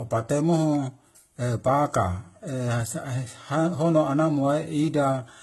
opatemuho, baka, hono anamuai iida,